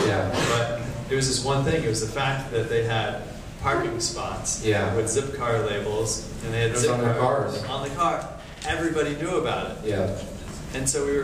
Yeah. But it was this one thing, it was the fact that they had parking spots yeah. with Zipcar labels and they had car cars. on the car. Everybody knew about it. Yeah. And so we were,